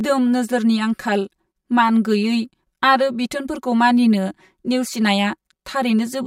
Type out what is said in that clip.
दिदोम नोजोरनि आंखाल, मानगैयै, आरो बिथोनफोरखौ मानिनो नेवसिनाया थारैनो